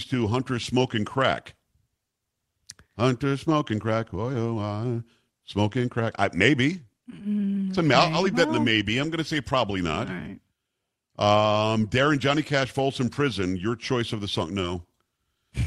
to Hunter Smoking Crack. Hunter Smoking Crack. Oh, oh, uh, Smoking Crack. I, maybe. Mm, okay. so, I'll, I'll, leave well, that in the maybe. I'm going to say probably not. All right. Um, Darren Johnny Cash, Folsom Prison. Your choice of the song. No.